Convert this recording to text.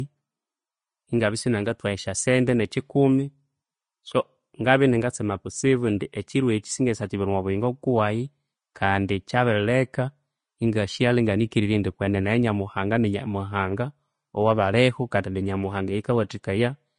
ingabya isinangangathuha esyasente nekyikumi, So, ngabya iningatsema kutsibu indi ekyiro ekyi singendisyakyibirirwa omwabuyingo bukuwayi kandi kyabirileka ingasighalha inikirirye indi kwenene yanyamuhanga ninyamuhanga, owabaliho kandi ninyamuhanga eyikwathikaya